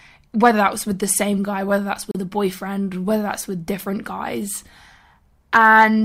whether that was with the same guy, whether that's with a boyfriend, whether that's with different guys. And